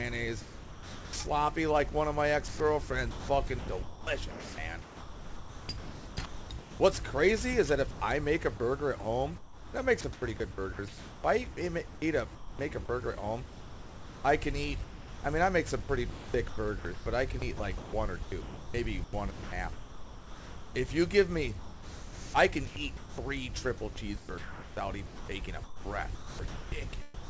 mayonnaise. Sloppy like one of my ex-girlfriends. Fucking delicious, man. What's crazy is that if I make a burger at home, that makes some pretty good burgers. If I eat a, make a burger at home, I can eat. I mean, I make some pretty thick burgers, but I can eat like one or two, maybe one and a half. If you give me, I can eat three triple cheeseburgers without even taking a breath. It's ridiculous.